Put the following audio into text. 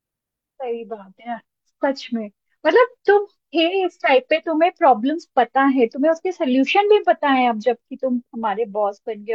सही बात है यार सच में मतलब तुम थे इस टाइप पे तुम्हें प्रॉब्लम्स पता है तुम्हें उसके सल्यूशन भी पता है अब जबकि तुम हमारे बॉस बन गए